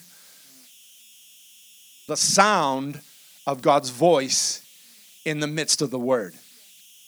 the sound of God's voice in the midst of the word.